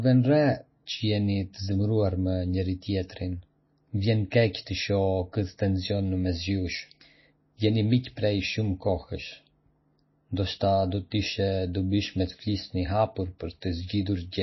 vënë re që jeni të zemëruar me njëri-tjetrin... më vjen keq të shoh këtë tension mes jush. Jeni miq prej shumë kohësh, ndoshta do të ishte e dobishme të flisni hapur për të zgjidhur